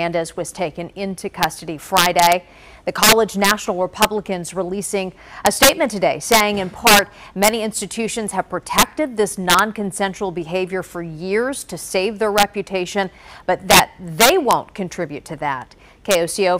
Hernandez was taken into custody Friday. The College National Republicans releasing a statement today saying, in part, many institutions have protected this non consensual behavior for years to save their reputation, but that they won't contribute to that. KOCO,